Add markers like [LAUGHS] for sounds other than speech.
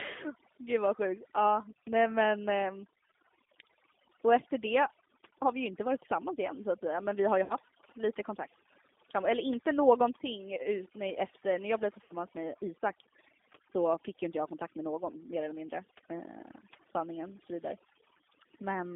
[LAUGHS] Gud vad sjukt. Ja, nej men. Ehm, och efter det har vi ju inte varit tillsammans igen så att säga, men vi har ju haft lite kontakt. Fram, eller inte någonting nej, efter, när jag blev tillsammans med Isak så fick ju inte jag kontakt med någon, mer eller mindre. Eh, sanningen, så vidare. Men